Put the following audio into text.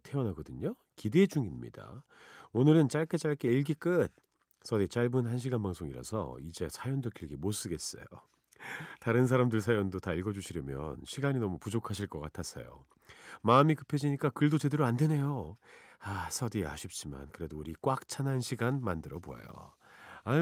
태어나거든요. 기대 중입니다. 오늘은 짧게 짧게 일기 끝. 서디 짧은 1시간 방송이라서 이제 사연도 길게 못 쓰겠어요. 다른 사람들 사연도 다 읽어주시려면 시간이 너무 부족하실 것 같았어요. 마음이 급해지니까 글도 제대로 안 되네요. 아, 서디 아쉽지만 그래도 우리 꽉찬한 시간 만들어 보아요. 아유,